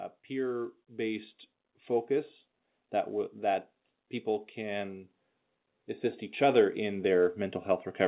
a peer based focus that, w- that people can assist each other in their mental health